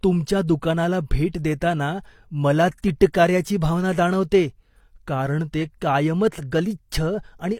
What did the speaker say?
तुमच्या दुकानाला भेट देताना मला तिटकाऱ्याची भावना जाणवते, कारण ते कायमच गलिच्छ आणि